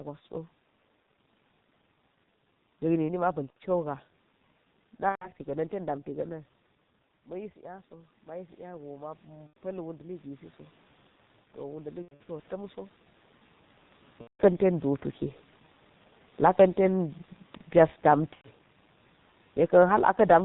gwas so, yet ni ni ma bal tic ho nga̱a̱, na ti ga nan ten dam ti ga̱ nan ma yis nya so ma yis ny go mma pal wudali gwiso to wudaali gwiso tam so la̱ka̱n teb bdu tuki lakan ten mbas damti yyekan hal a ka dam